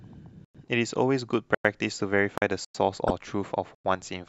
it is always good practice to verify the source or truth of one's